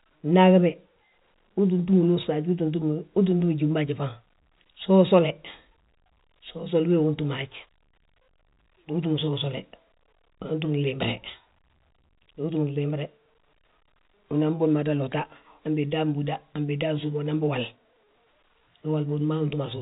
mnaage be, uu ttin túm winoosi, uu ttín túm jímbo haji ma. Soosole, soosole hee hi utúm haj, ndu utúm soosele, uan túm gliimbire, ndu utúm glimbire, unan bà mada lotta, han bindan búda, han bi dan súma unan bi wal, ndu uwal wi ma wi untúm a suuf